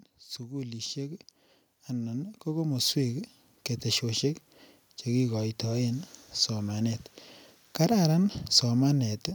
sukulishek ii anan ii ko komoswek, keteshoshek che kigoitoen somanet. Kararan somanet